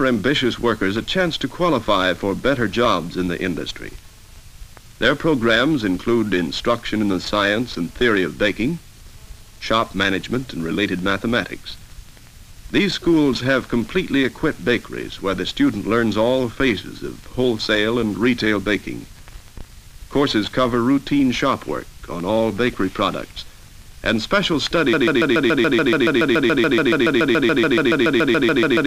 ambitious workers a chance to qualify for better jobs in the industry. Their programs include instruction in the science and theory of baking, shop management and related mathematics. These schools have completely equipped bakeries where the student learns all phases of wholesale and retail baking. Courses cover routine shop work on all bakery products and special study